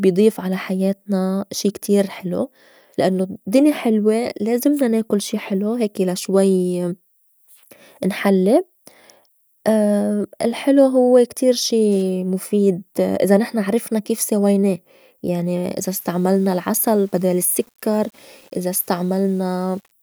بيضيف على حياتنا شي كتير حلو لأنوا الدّني حلوة لازمنا ناكُل شي حلو هيكي لا شوي نحلّي الحلو هوّ كتير شي مُفيد إذا نحن عرفنا كيف ساوينا يعني إذا استعملنا العسل بدال السكّر، إذا استعملنا